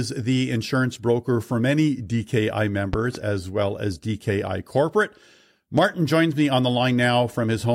the insurance broker for many DKI members as well as DKI corporate. Martin joins me on the line now from his home